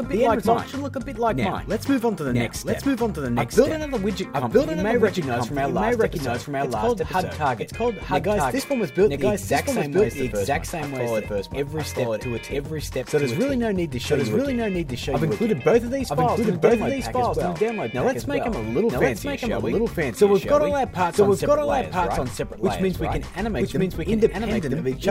The end result should look a bit like mine. Now, let's move on to the next step. I've built another widget comp that you may recognize from our last episode. It's called HUD Target. Now guys, this one was built the exact same way as the first one. I followed every step to a T so there's really no need to show you again. I've included both of these files in a download pack as well. Now let's make them a little fancier, shall we? So we've got all our parts on separate layers, right? Which means we can animate them